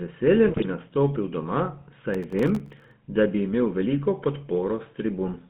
veseljem bi nastopil doma, saj vem, da bi imel veliko podporo s tribun.